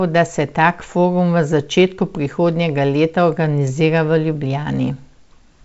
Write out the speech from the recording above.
da se tak forum v začetku prihodnjega lega organizira v Ljubljani.